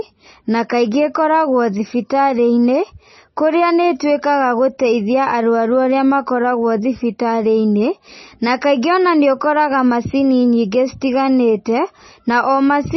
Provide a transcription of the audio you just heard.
na kaingĩ ĩkoragwo thibitarĩ-inĩ, kũrĩa nĩ ĩtuĩkaga gũtaithia arwaru arĩa makoragwo thibitarĩ-inĩ, na kaingĩ onanĩũkoraga macini nyingĩ citiganĩte, na omacini